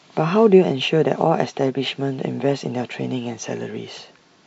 but how do you ensure that all establishments invest in their training and salaries